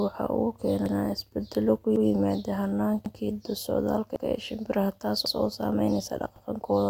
waxa uu keenaa isbeddelo ku yimaadda hannaankii socdaalka ee shimbiraha, taas oo saamaysay dhaqankooda